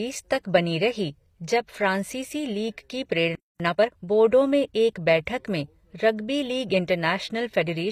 तक बनी रही जब फ्राँसीसी लीग की प्रेरणा पर बोर्डो में एक बैठक में रग्बी लीग इंटरनैशनल फ़ेडरेशन